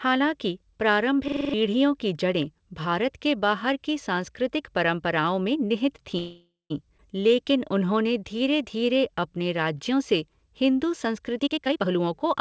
हालाँकि प्रारंभिक पीढ़ियों की जड़ें भारत के बाहर की सांस्कृतिक परंपराओं में निहित थीं, लेकिन उन्होंने धीरे धीरे अपने राज्यों से हिंदू संस्कृति के कई पहलुओं को